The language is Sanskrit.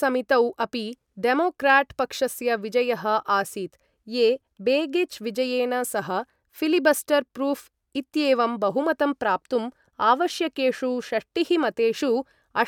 समितौ अपि डेमोक्राट् पक्षस्य विजयः आसीत्, ये बेगिच् विजयेन सह, फिलिबस्टर् प्रूफ् इत्येवं बहुमतं प्राप्तुम् आवश्यकेषु षष्टिः मतेषु